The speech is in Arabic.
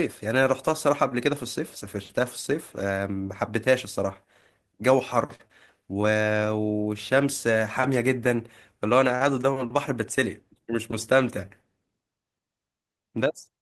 يعني انا رحتها الصراحه قبل كده في الصيف سافرتها في الصيف آه، ما حبيتهاش الصراحه جو حر و... والشمس حامية جدا اللي هو انا قاعد قدام البحر بتسلق مش مستمتع بس